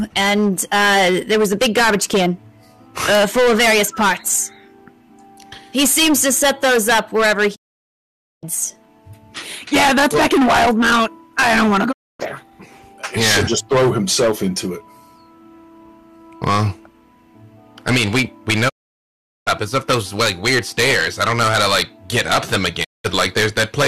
and uh, there was a big garbage can uh, full of various parts. He seems to set those up wherever he resides. Yeah, that's back in Wildemount. I don't want to go there. He yeah. should just throw himself into it. Well, I mean, we we know up. It's up those like weird stairs. I don't know how to like get up them again, but like there's that place